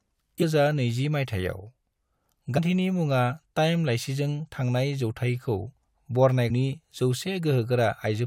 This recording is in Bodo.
2020 माइथायाव, गान्धीनि मुङा टाइम लाइसिजों थांनाय जौथाइखौ बरनायग्रा मुलुगनि 100 गोहोगोरा